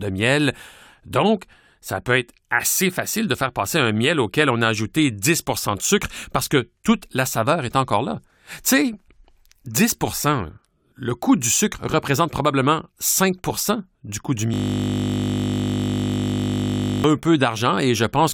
de miel. Donc, ça peut être assez facile de faire passer un miel auquel on a ajouté 10 de sucre parce que toute la saveur est encore là. Tu sais, 10 le coût du sucre représente probablement 5 du coût du un peu d'argent et je pense